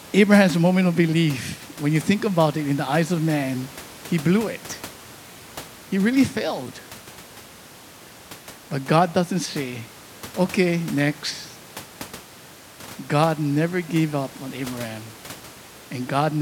Abraham's moment of belief, when you think about it in the eyes of man, he blew it. He really failed. But God doesn't say, okay, next. God never gave up on Abraham, and God